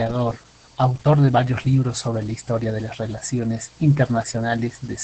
autor de varios libros sobre historia de las relaciones internacionales de